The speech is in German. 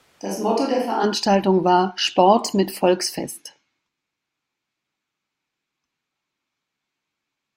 Das Motto der Veranstaltung war „Sport mit Volksfest“.